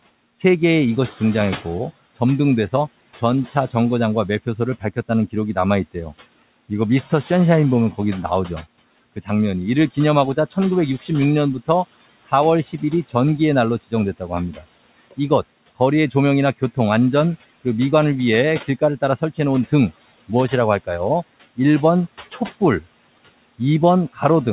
세계에 이것이 등장했고 점등돼서 전차 정거장과 매표소를 밝혔다는 기록이 남아 있대요. 이거 미스터 션샤인 보면 거기도 나오죠. 그 장면이 이를 기념하고자 1966년부터 4월 10일이 전기의 날로 지정됐다고 합니다. 이것 거리의 조명이나 교통 안전 그리고 미관을 위해 길가를 따라 설치해 놓은 등 무엇이라고 할까요? 1번 촛불, 2번 가로등,